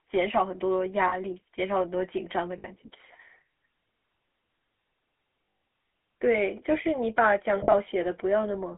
减少很多压力，减少很多紧张的感觉。对，就是你把讲稿写的不要那么